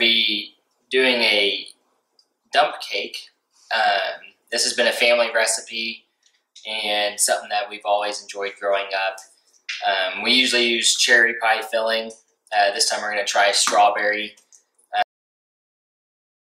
be doing a dump cake. Um, this has been a family recipe and something that we've always enjoyed growing up. Um, we usually use cherry pie filling. Uh, this time we're going to try strawberry. the